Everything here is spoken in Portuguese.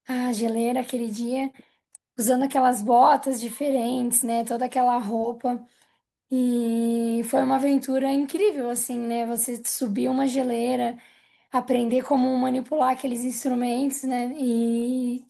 Ah, geleira aquele dia, usando aquelas botas diferentes, né? Toda aquela roupa. E foi uma aventura incrível, assim, né? Você subir uma geleira, aprender como manipular aqueles instrumentos, né? E,